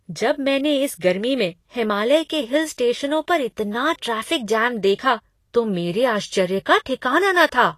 जब मैंने इस गर्मी में हिमालय के हिल स्टेशनों पर इतना ट्रैफिक जाम देखा तो मेरे आश्चर्य का ठिकाना न था।